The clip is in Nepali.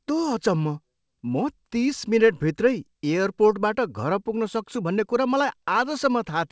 अचम्म! म तिस मिनेटभित्रै एयरपोर्टबाट घर पुग्न सक्छु भन्ने कुरा मलाई आजसम्म थाहा